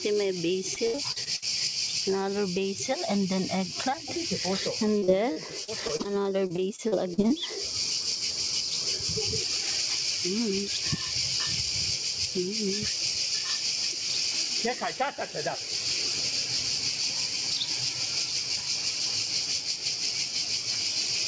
my basil. Another basil and then eggplant. And then another basil again. Mm. Mm.